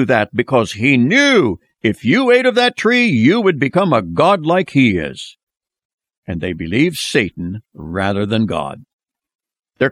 that because he knew if you ate of that tree, you would become a god like he is. And they believed Satan rather than God. There